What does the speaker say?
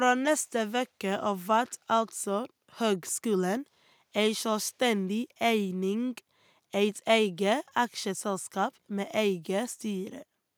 neste veke av vert altså høgskulen ei sjølvstendig eining, eit eige aksjeselskap med eige styre.